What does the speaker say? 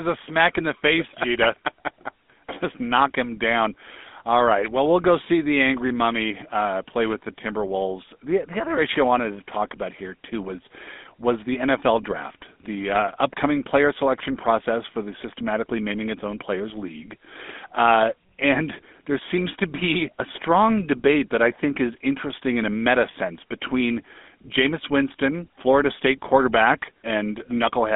a smack in the face, Jeter." Just knock him down. All right. Well, we'll go see the Angry Mummy uh, play with the Timberwolves. The, the other issue I wanted to talk about here too was was the NFL draft, the uh, upcoming player selection process for the systematically maiming its own players league. Uh, and there seems to be a strong debate that I think is interesting in a meta sense between Jameis Winston, Florida State quarterback and knucklehead,